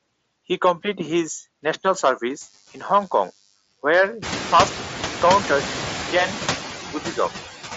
He completed his national service in Hong Kong, where he first encountered Chan Buddhism.